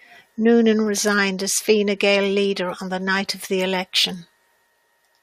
Noonan resigned as Fine Gael leader on the night of the election.